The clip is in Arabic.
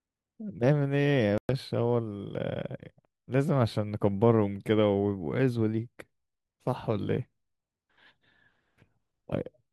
نعمل ايه يا باشا هو ال- لازم عشان نكبرهم كده ويبقوا عزوة ليك صح ولا ايه طيب